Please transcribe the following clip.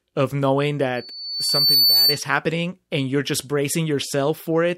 of knowing that something bad is happening and you're just bracing yourself for it,